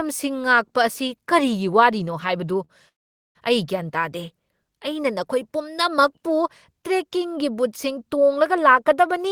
ꯅꯤꯌꯝꯁꯤꯡ ꯉꯥꯛꯄ ꯑꯁꯤ ꯀꯔꯤꯒꯤ ꯋꯥꯔꯤꯅꯣ ꯍꯥꯏꯕꯗꯨ ꯑꯩ ꯒ꯭ꯌꯥꯟ ꯇꯥꯗꯦ꯫ ꯑꯩꯅ ꯅꯈꯣꯏ ꯄꯨꯝꯅꯃꯛꯄꯨ ꯇ꯭ꯔꯦꯛꯀꯤꯡꯒꯤ ꯕꯨꯠꯁꯤꯡ ꯇꯣꯡꯂꯒ ꯂꯥꯛꯀꯗꯕꯅꯤ